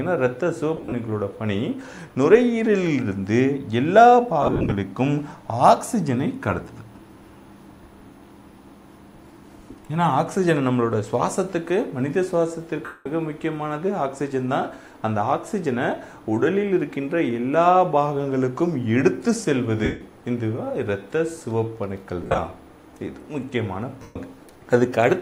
ரத்த சிவப்பணுக்களோட பணி நுரையீரலிலிருந்து எல்லா பாகங்களுக்கும் ஆக்சிஜனை கடத்துது ஏன்னா ஆக்சிஜன் நம்மளோட சுவாசத்துக்கு மனித சுவாசத்திற்கு மிக முக்கியமானது ஆக்சிஜன் தான் அந்த ஆக்சிஜனை உடலில் இருக்கின்ற எல்லா பாகங்களுக்கும் எடுத்து செல்வது இந்த இரத்த சிவப்பணுக்கள் தான் இது முக்கியமான பங்கு அதுக்கு